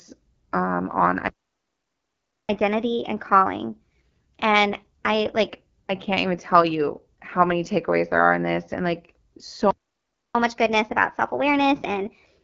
um, on identity and calling. And I like, I can't even tell you how many takeaways there are in this and like so much goodness about self awareness and